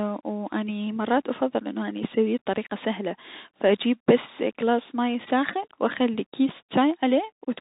فمرات اني افضل انو اسويه بطريقة سهلة فبس اجيب كلاس ماي ساخن و اخلي كيس جاي عليه و